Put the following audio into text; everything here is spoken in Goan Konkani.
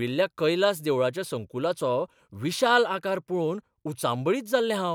पुर्विल्ल्या कैलास देवळाच्या संकुलाचो विशाल आकार पळोवन उचांबळीत जाल्लें हांव!